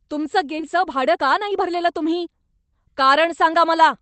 तुमचं गेल्या महिन्यांचं भाडं का नाही भरलेलं तुम्ही? कारण सांगा मला.